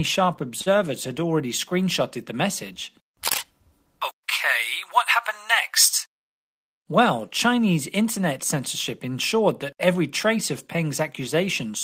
sharp observers had already screenshotted the message. Well, Chinese internet censorship ensured that every trace of Peng's accusations